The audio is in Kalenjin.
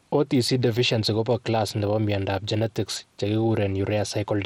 OTC deficiency Kopo class nepo miondap genetics che kiguren urea cycle